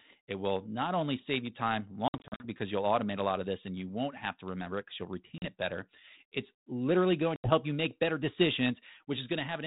It will not only save you time long term because you'll automate a lot of this and you won't have to remember it because you'll retain it better. It's literally going help you make better decisions, which is going to have an